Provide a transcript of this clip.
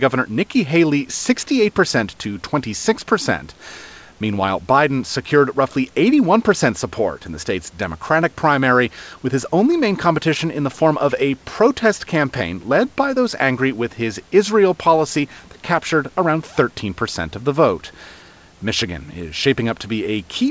Governor Nikki Haley 68% to 26%. Meanwhile, Biden secured roughly 81% support in the state's Democratic primary, with his only main competition in the form of a protest campaign led by those angry with his Israel policy that captured around 13% of the vote. Michigan is shaping up to be a key